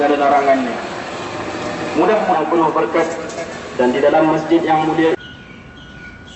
segala larangannya mudah-mudahan penuh berkat dan di dalam masjid yang mulia